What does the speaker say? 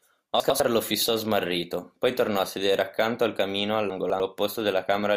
Oscar lo fissò smarrito, poi tornò a sedere accanto al camino all'angolo opposto della camera